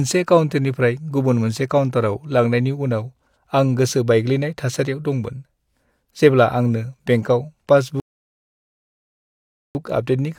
मोनसे काउन्टारनिफ्राय गुबुन मोनसे काउन्टाराव लांनायनि उनाव आं गोसो बायग्लिनाय थासारियाव दंमोन, जेब्ला आंनो बेंकाव पासबुक आपडेटनि